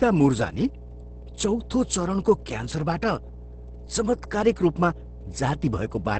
मुरजानी चौँथो चरणको क्यान्सरबाट चमत्कारिक रूपमा जाती भएको